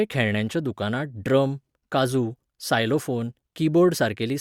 खेळण्यांच्या दुकानांत drum, kazoo, xylophone, keyboard सारकेलीं